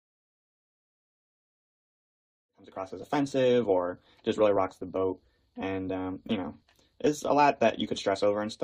saying something that uh, you know either comes across as offensive or just really rocks the boat. And um, you know, there's a lot that you could stress over and